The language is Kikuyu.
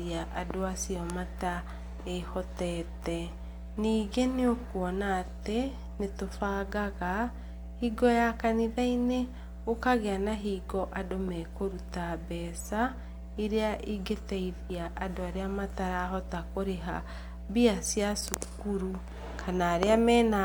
andũ acio mataĩhotete. Ningĩ nĩ ũkũona atĩ, nĩ tũbangaga hingo ya kanitha-inĩ, gũkagĩa na hingo andũ mekũruta mbeca iria ingĩteithia andũ arĩa matarahota kũrĩha mbia cia cukuru, kana arĩa mena